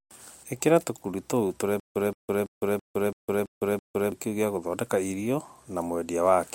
Ikĩra tũkundi tũu tũrembeko kĩu gĩagũthondeka irio, na mwendia wakĩo